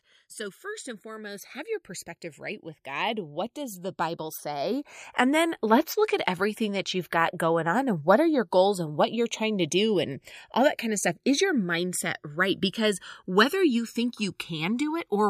So, first and foremost, have your perspective right with God. What does the Bible say? And then let's look at everything that you've got going on and what are your goals and what you're trying to do and all that kind of stuff. Is your mindset right? Because whether you think you can do it or